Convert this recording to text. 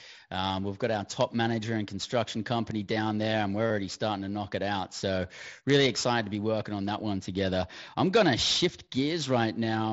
Um, we've got our top manager and construction company down there, and we're already starting to knock it out. So really excited to be working on that one together. I'm going to shift gears right now,